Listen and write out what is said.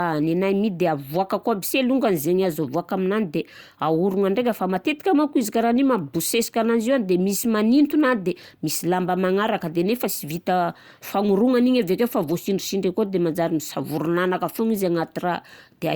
nenay mi- de avoakako aby se longany zay ny azo avoaka aminany de ahoragna ndraika fa matetika manko izy karan'io mampibosesika ananzy io an de misy manintona de misy lamba magnaraka de nefa sy vita fagnorognan'igny avekeo fa voasindrisindry akao de manjary misavorinanaka foana izy agnaty raha de